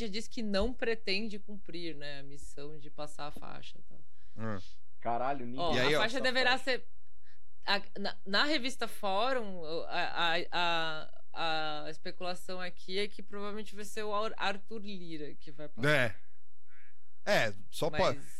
já disse que não pretende cumprir, né? A missão de passar a faixa. Tá? É. Caralho, ninguém. Ó, aí, a faixa ó, deverá faixa. ser. A, na, na, revista Fórum, a, a, a a especulação aqui é que provavelmente vai ser o Arthur Lira que vai passar. É. É, só Mas... pode.